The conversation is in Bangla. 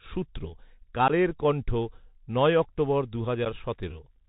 সূত্র, কালের কন্ঠ নয় অক্টোবর, দুহাজার সতেরো